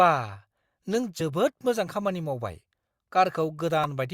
बा...! नों जोबोद मोजां खामानि मावबाय। कारखौ गोदान बायदि